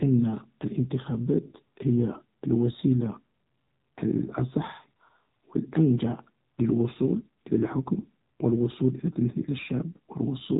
لأن الإنتخابات هي الوسيلة الأصح و الأنجع للوصول إلى الحكم و الوصول إلى تمثيل الشعب و الوصول